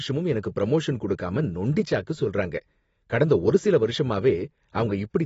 வருஷமும் எனக்கு ப்ரமோஷன் கொடுக்காம நொண்டி சாக்கு சொல்றாங்க, கடந்த ஒரு சில வருஷமாவே அவங்க இப்படி